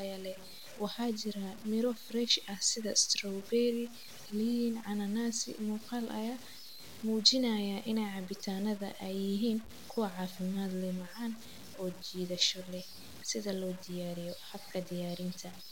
leh. Wuxuu jira Miro Fresh, ah sida Strawberry, Lin, ananasi muuqaal ayaa. Muujinaya inay cabitaanada ay yihiin ku caafimaad leh macaan oo jiidasho leh. Sida loo diyaariyo xabka diyaarinta.